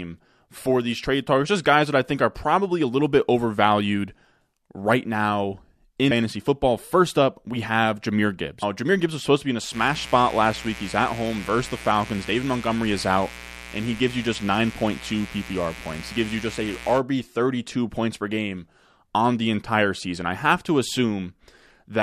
for these trade targets, just guys that I think are probably a little bit overvalued right now in fantasy football. First up, we have Jahmyr Gibbs. Now, Jahmyr Gibbs was supposed to be in a smash spot last week. He's at home versus the Falcons. David Montgomery is out, and he gives you just 9.2 PPR points. gives you just a RB 32 points per game on the entire season. I have to assume